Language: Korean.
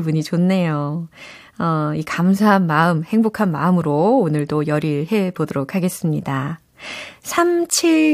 기분이 좋네요. 어, 이 감사한 마음, 행복한 마음으로 오늘도 열일해 보도록 하겠습니다.